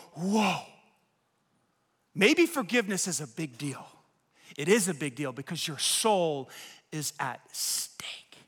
whoa, maybe forgiveness is a big deal. It is a big deal because your soul is at stake.